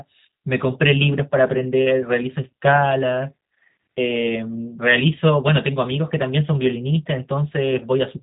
me compré libros para aprender, realizo escalas, eh, realizo. Bueno, tengo amigos que también son violinistas, entonces voy a sus